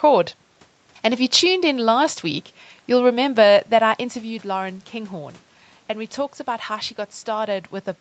record. And if you tuned in last week, you'll remember that I interviewed Lauren Kinghorn and we talked about how she got started with a